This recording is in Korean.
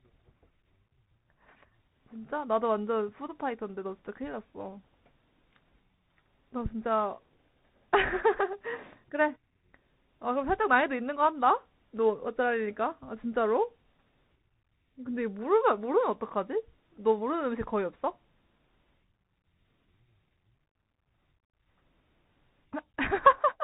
진짜? 나도 완전 푸드파이터인데 너 진짜 큰일 났어. 너 진짜. 그래. 아, 그럼 살짝 난이도 있는 거 한다? 너 맛잘알이니까? 아, 진짜로? 근데 이거 모르면, 모르면 어떡하지? 너 모르는 음식 거의 없어?